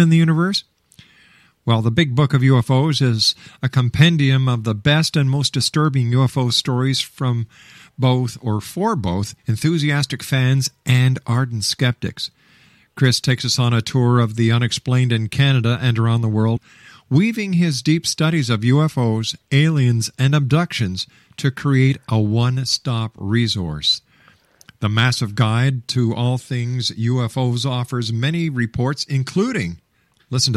in the universe? Well, the Big Book of UFOs is a compendium of the best and most disturbing UFO stories from both or for both enthusiastic fans and ardent skeptics. Chris takes us on a tour of the unexplained in Canada and around the world, weaving his deep studies of UFOs, aliens, and abductions to create a one stop resource. The massive guide to all things UFOs offers many reports, including Listen to